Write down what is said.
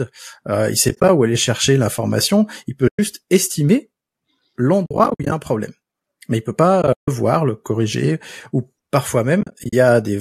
euh, il sait pas où aller chercher l'information, il peut juste estimer l'endroit où il y a un problème, mais il peut pas le voir, le corriger ou parfois même il y a des